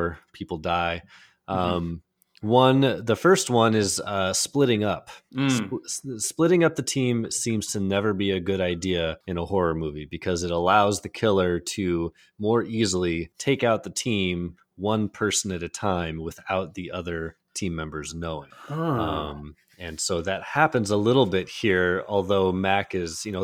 people die. Mm-hmm. Um, one, the first one is uh, splitting up. Mm. Sp- splitting up the team seems to never be a good idea in a horror movie because it allows the killer to more easily take out the team one person at a time without the other team members knowing. Huh. Um, and so that happens a little bit here, although Mac is, you know,